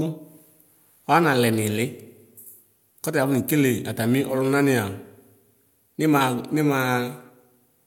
ananalɛ nili kɔtabi afɔne kile atami ɔlʋna nila nimad nimaxa